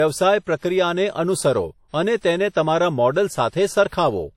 વ્યવસાય પ્રક્રિયાને અનુસરો અને તેને તમારા મૉડલ સાથે સરખાવો.